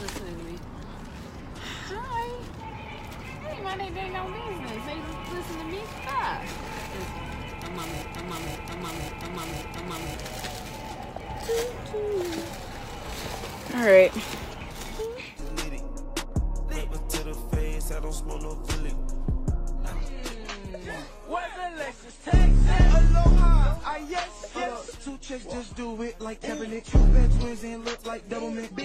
listening to me? Hi. Hey, my name ain't no business. They listen to me. Stop. I'm All right. I don't smoke no Philly. What the Lexus Aloha, I yes, yes. Two chicks just do it like Cupid twins look like double Big they